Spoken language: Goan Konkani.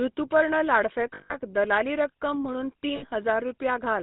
ऋतुपर्ण लाडफेकार क दलाली रक्कम म्हणून तीनहजार रुपया घाल